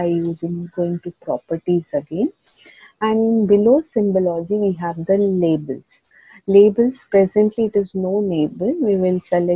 using going to properties again and below symbology we have the labels labels presently it is no label we will select